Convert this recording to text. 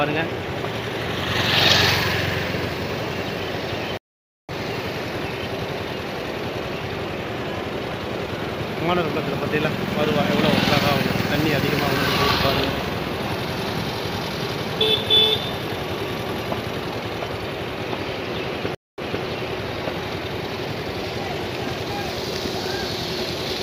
பாருங்கள் மோனர் குளத்தில் பார்த்தீங்கன்னா மருவா எவ்வளோ அழகாக தண்ணி அதிகமாக விழுந்து போகுது